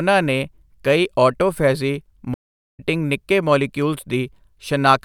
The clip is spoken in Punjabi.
ਉਨ੍ਹਾਂ ਨੇ ਕਈ ਆਟੋਫ਼ੈਜੀ ਮੌਡਿਊਲੇਟਿੰਗ ਨਿੱਕੇ ਮੌਲੀਕਿਯੂਲਜ਼ ਦੀ ਸ਼ਨਾਖ਼ਤ